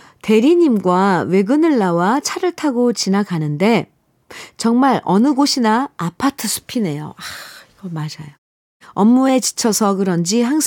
대리님과 외근을 나와 차를 타고 지나가는데 정말 어느 곳이나 아파트 숲이네요. 아, 이거 맞아요. 업무에 지쳐서 그런지 항상